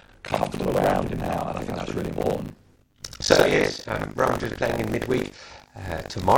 comfortable around him now. And I think that's really important. Certainly is. Um, Real Madrid playing in midweek uh, tomorrow